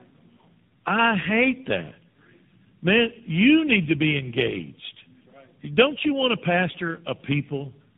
I hate that. Man, you need to be engaged. Don't you want to pastor a people